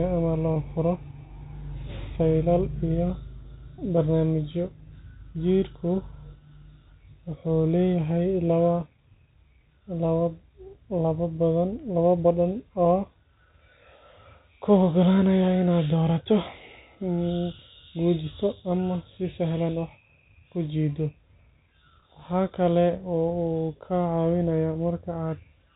ama loo furo faylal iyo barnaamijyo. Jiirku wuxuu leeyahay laba badhan oo kuu oggolaanaya inaad doorato, gujiso ama si sahlan wax u kala jiiddo. Waxa kale oo uu kaa caawinayaa marka aad